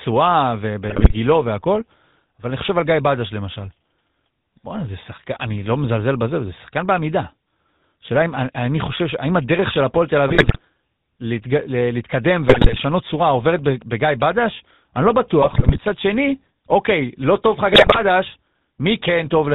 רצועה ובגילו והכל. אבל אני חושב על גיא בדש למשל. בואנה, זה שחקן, אני לא מזלזל בזה, זה שחקן בעמידה. השאלה אם, אני חושב, האם הדרך של הפועל תל אביב להתג, להתקדם ולשנות צורה עוברת בגיא בדש? אני לא בטוח, ומצד שני, אוקיי, לא טוב לך גיא בדש, מי כן טוב